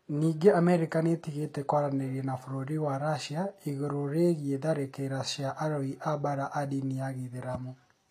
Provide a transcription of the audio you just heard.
Ningĩ Amerika nĩ ĩtigĩte kwaranĩria na bũrũri wa Racia igũrũ rĩgiĩ tharĩkĩro cia arũi a mbaara a ndini ya gĩithiramu.